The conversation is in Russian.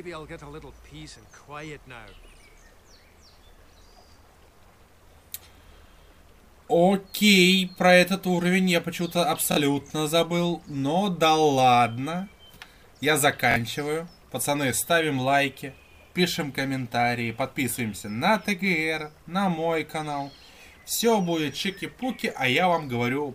I'll get a little peace and quiet now. Окей, про этот уровень я почему-то абсолютно забыл. Но да ладно. Я заканчиваю. Пацаны, ставим лайки, пишем комментарии, подписываемся на ТГР, на мой канал. Все будет чики-пуки, а я вам говорю